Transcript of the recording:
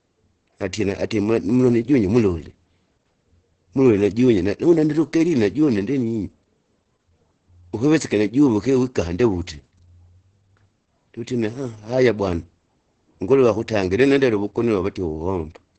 atie na atie mula ninone junye mulole mulole najunye na nunadilukeli najune ndinyinyi, ukiwesekele juve ukiwika ndewute. Ndiute une ha- haya bwana, nguruve akutangile lino indele wukunula wati uwomba.